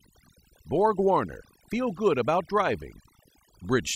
Borg Warner. Feel good about driving.